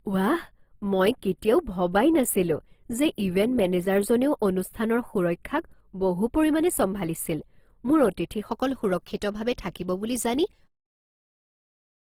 ৱাহ, মই কেতিয়াও ভবাই নাছিলো যে ইভেণ্ট মেনেজাৰজনেও অনুষ্ঠানৰ সুৰক্ষাক বহু পৰিমাণে চম্ভালিছিল! মোৰ অতিথিসকল সুৰক্ষিতভাৱে থাকিব বুলি জানি ভাল লাগিল।